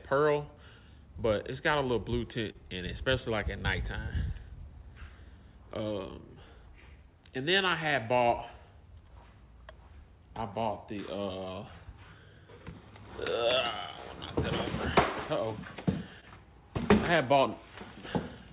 pearl, but it's got a little blue tint in it, especially like at nighttime. Um, and then I had bought, I bought the, uh, uh knock that over. Uh-oh. I had bought